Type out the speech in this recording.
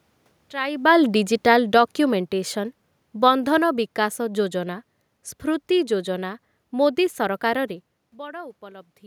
tribal digital documentation, ବନ୍ଧନ ବିକାଶ ଯୋଜନା, ସ୍ଫୃତି ଯୋଜନା ମୋଦି ସରକାରରେ ବଡ଼ ଉପଲବ୍ଧି